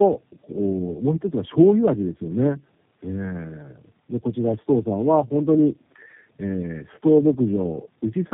ともう一つが醤油味ですよね。えー、でこちら須藤さんは本当に、えー、須藤牧場牛さ